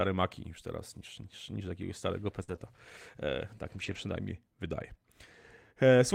stare maki już teraz niż, niż, niż jakiegoś starego peceta. E, tak mi się przynajmniej wydaje. E,